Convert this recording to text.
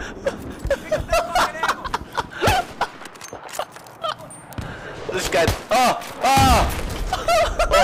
this guy. Oh! Oh! oh,